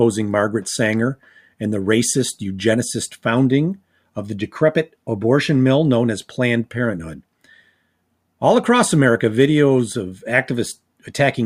exposing Margaret Sanger and the racist, eugenicist founding of the decrepit abortion mill known as Planned Parenthood. All across America, videos of activists attacking